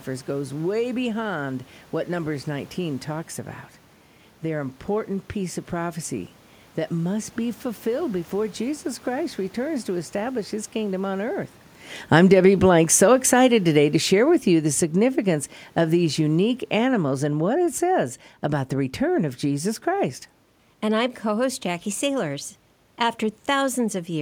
heifers goes way beyond what Numbers 19 talks about. They're an important piece of prophecy that must be fulfilled before Jesus Christ returns to establish his kingdom on earth. I'm Debbie Blank, so excited today to share with you the significance of these unique animals and what it says about the return of Jesus Christ. And I'm co host Jackie Sailors. After thousands of